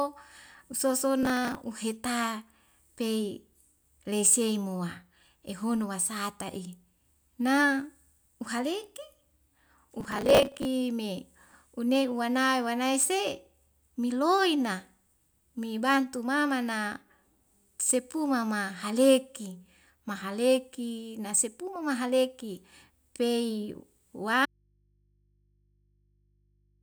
u sosona uheta pei rei sei mua ehono wasata'i na uhalik ke u haleki me une uwanai wanai se' miloina mibantu mama na sepu mama haleki mahaleki na sepuma mahaleki pei wai